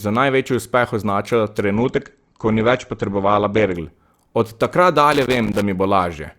za največji uspeh označila trenutek, ko ni več potrebovala bergel: 'Od takrat dalje vem, da mi bo lažje.